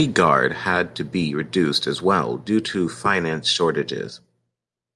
guard had to be reduced as well due to finance shortages.